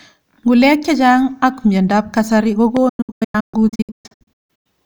Ng'ulek chechan ak mntendo ab kasari kokonu kuyam kutit.